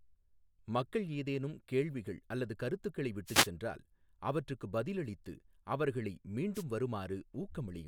மக்கள் ஏதேனும் கேள்விகள் அல்லது கருத்துக்களை விட்டுச் சென்றால் அவற்றுக்குப் பதிலளித்து அவர்களை மீண்டும் வருமாறு ஊக்கமளியுங்கள்.